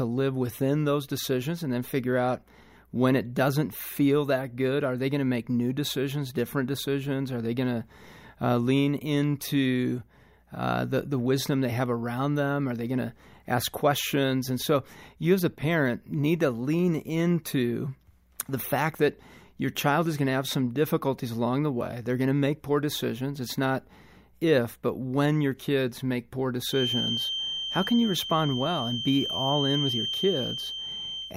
live within those decisions and then figure out when it doesn't feel that good are they going to make new decisions different decisions are they going to uh, lean into uh, the, the wisdom they have around them are they going to ask questions and so you as a parent need to lean into the fact that your child is going to have some difficulties along the way they're going to make poor decisions it's not if, but when your kids make poor decisions, how can you respond well and be all in with your kids